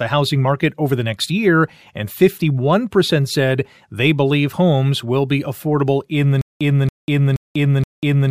the housing market over the next year, and 51% said they believe homes will be affordable in the